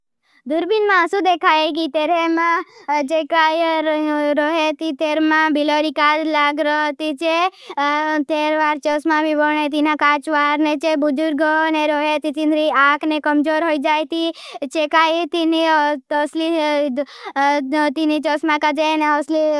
दुर्बिन मासु देखाये कि तेरे मा जेकायर रोहेती। तेर मा बिलोरी काज लाग रोती। चे तेर वार चोस्मा भी बनने तीना काछवार ने चे बुजुर्गोने रोहेती। तीन री आखने कमजोर होई जायती। चे काई तीनी चोस्मा का जेन होसली